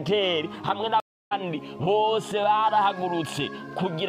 riteri hamwe n'abandi bose barahagurutse kugira